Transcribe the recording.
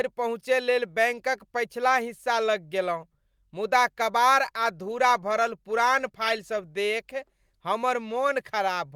पहुँचय लेल बैंकक पछिला हिस्सा लग गेलहुँ, मुदा कबाड़ आ धूरा भरल पुरान फाइलसभ देखि हमर मन खराप